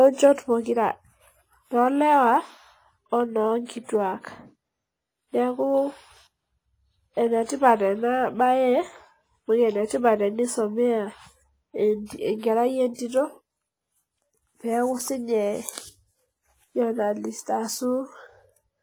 njot pookira lolewa onokituak. Neaku enetipat ena bae amu, enetipat enisomea enkerai etito peeku sininye journalist ashu